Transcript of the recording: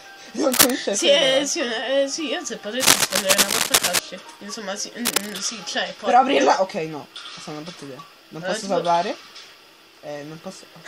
non conosce sì, eh, sì, eh, sì, io se potessi sfondare una porta a calce. Insomma, sì, mm, mm sì c'è. Cioè, poi... Per aprirla? Ok, no. Sono una brutta idea. Non posso eh, tipo... salvare. Eh, non posso...